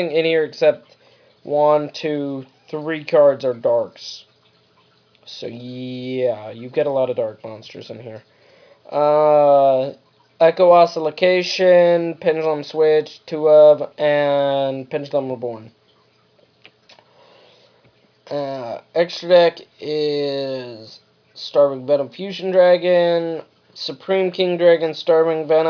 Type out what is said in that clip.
in here except one, two, three cards are darks. So yeah, you've got a lot of dark monsters in here. Uh, Echo Oscillation, Pendulum Switch, two of, and Pendulum Reborn. Uh, extra deck is Starving Venom Fusion Dragon, Supreme King Dragon, Starving